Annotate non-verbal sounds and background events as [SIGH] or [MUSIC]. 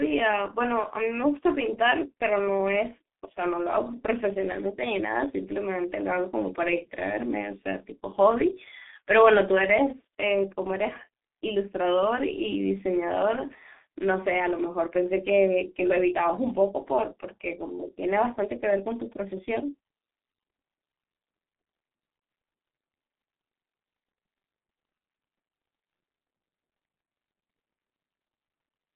sabía. Bueno, a mí me gusta pintar, pero no es, o sea, no lo hago [LAUGHS] profesionalmente ni nada, simplemente lo hago como para distraerme, o sea, tipo hobby. Pero bueno, tú eres, eh, como eres ilustrador y diseñador, no sé, a lo mejor pensé que, que lo evitabas un poco por, porque como tiene bastante que ver con tu profesión.